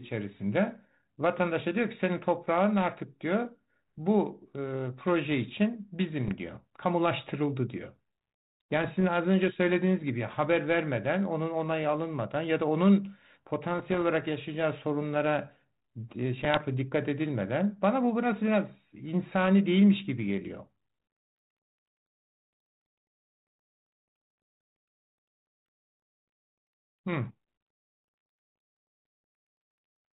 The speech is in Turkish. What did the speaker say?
içerisinde vatandaşa diyor ki senin toprağın artık diyor bu e, proje için bizim diyor kamulaştırıldı diyor. Yani sizin az önce söylediğiniz gibi haber vermeden, onun onayı alınmadan ya da onun potansiyel olarak yaşayacağı sorunlara e, şey yapıp dikkat edilmeden bana bu biraz biraz insani değilmiş gibi geliyor. Hı.